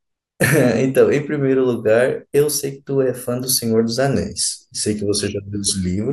Então, em primeiro lugar, eu sei que tu é fã do Senhor dos Anéis. Sei que você já viu os livros